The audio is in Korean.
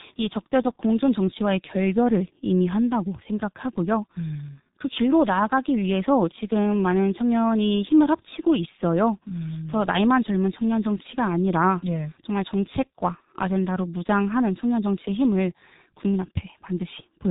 이 적대적 공존 정치와의 결별을 이미 한다고 생각하고요. 음. 그 길로 나아가기 위해서 지금 많은 청년이 힘을 합치고 있어요. 음. 그래서 나이만 젊은 청년 정치가 아니라 예. 정말 정책과 아젠다로 무장하는 청년 정치의 힘을 국민 앞에 반드시